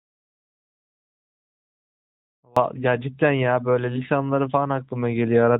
Va- Ya cidden ya böyle lisanları falan aklıma geliyor. Arada